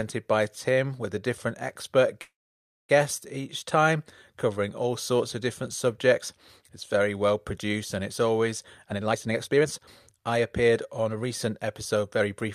presented by Tim with a different expert guest each time, covering all sorts of different subjects. It's very well produced and it's always an enlightening experience. I appeared on a recent episode very